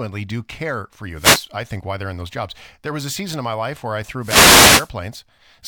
do care for you. That's I think why they're in those jobs. There was a season of my life where I threw bags onto airplanes.